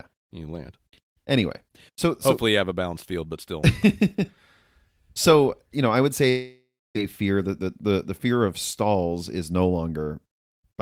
you land. Anyway, so, so hopefully you have a balanced field, but still. So, you know, I would say a fear that the, the, the fear of stalls is no longer